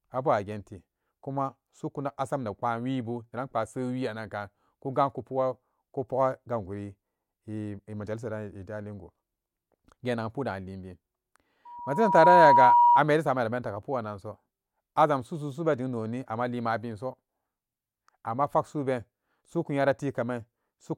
abewa gente kuma s'u kunak asam nepanwibu, neran kpa, se wiyannanka kugan ku puga ku poga ka guri ɛ majalisa ɛ jalingo gen nagan puden alinbin majalisan tarayya ga ameti saman abeni dakka pugannanso azang su, su, su, be ding noni amma li man binso, amma fak su'ubem, su'uku nyara ti kamen,